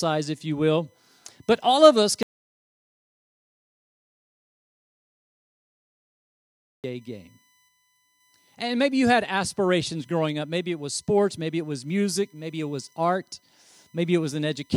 size, if you will. But all of us can NBA game. And maybe you had aspirations growing up. Maybe it was sports, maybe it was music, maybe it was art. Maybe it was an